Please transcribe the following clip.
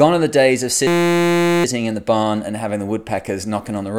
gone are the days of sitting in the barn and having the woodpeckers knocking on the